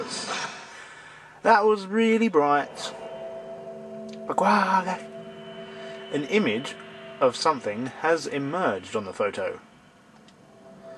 does. That was really bright. An image of something has emerged on the photo.